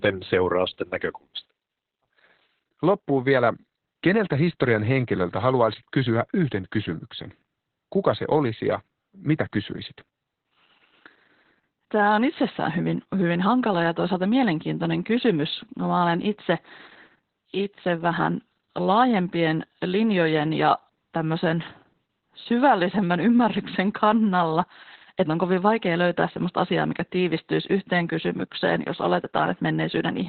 seurausten näkökulmasta. Loppuun vielä Keneltä historian henkilöltä haluaisit kysyä yhden kysymyksen? Kuka se olisi ja mitä kysyisit? Tämä on itsessään hyvin, hyvin hankala ja toisaalta mielenkiintoinen kysymys. No, mä olen itse, itse vähän laajempien linjojen ja tämmöisen syvällisemmän ymmärryksen kannalla, että on kovin vaikea löytää sellaista asiaa, mikä tiivistyisi yhteen kysymykseen, jos oletetaan, että menneisyyden